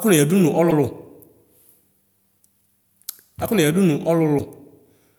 neyadʋ nʋ ɔlʋlʋ akɔneya dʋ nʋ ɔlʋlʋ